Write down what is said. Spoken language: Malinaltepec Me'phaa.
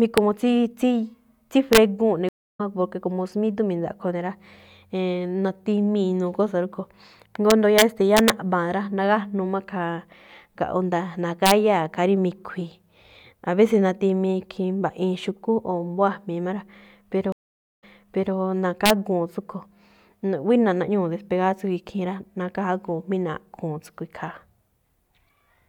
mí como tsí- tsí- tsífregúu̱n eꞌne porque como smídú mi̱ndaꞌkho ne̱ rá, e̱e̱n natimii̱ inuu kósa̱ rúꞌkho̱. Jngó ndóo yáá, e̱ste̱e̱, naꞌmba̱a̱n rá, nagájnuu máꞌ khaa ga̱ꞌwu nda̱-nagáyáa khaa rí mi̱khui̱i̱. A veces natimii khiin mbaꞌiin xu̱kú, o mbóó a̱jmi̱i má rá, pero nakáguu̱n tsúꞌkho̱. M buína̱ naꞌñúu̱ despegar ikhín rá, na̱ka̱jaguu̱n mí naꞌkhúu̱n tsúꞌkho̱ ikhaa̱.